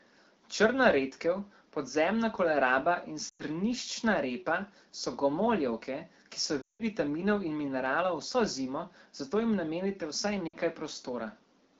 Črna redkev, podzemna koleraba in strniščna repa so gomoljevke, ki so vitaminov in mineralov vso zimo, zato jim namenite vsaj nekaj prostora.